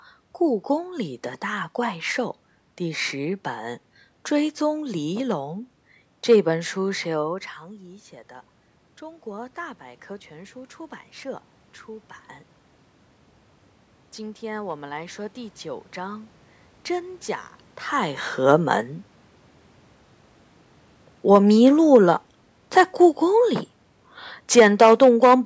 故宫里的大怪兽》第十本《追踪离龙》这本书是由常怡写的，中国大百科全书出版社出版。今天我们来说第九章《真假太和门》。我迷路了，在故宫里捡到动光